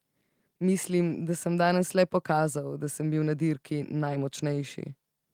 Mislim, da sem danes le pokazal, da sem bil na dirki najmočnejši.